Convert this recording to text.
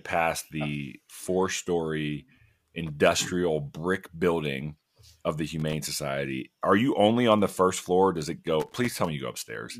past the four story industrial brick building of the Humane Society. Are you only on the first floor? does it go? Please tell me you go upstairs.